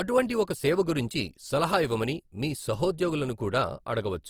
అటువంటి ఒక సేవ గురించి సలహా ఇవ్వమని మీ సహోద్యోగులను కూడా అడగవచ్చు.